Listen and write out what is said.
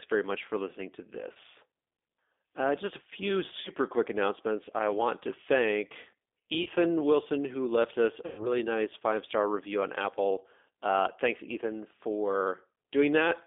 very much for listening to this. Uh, just a few super quick announcements. I want to thank Ethan Wilson, who left us really nice five star review on Apple. Uh, thanks, Ethan, for doing that.